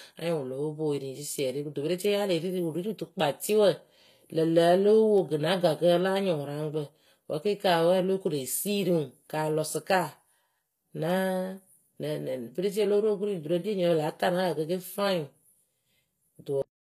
anyɩŋ wɨlo poeri sɩsɩɛrɩ kɨto perecee yaalɩ ri rɨ wɨ rɨ tukpatɩwǝ. lǝŋlǝ olo wo na gakǝ ala nyɩŋ wɨraŋkpǝ wǝ ke kaawǝ olokore siiri ŋwɨ kalɔ sɨka náa nɛ nɛ perecee lo ru okuri duturǝ ɖi enyipǝ pɨ láa taa na gakǝ ke fayɩŋ. kɨto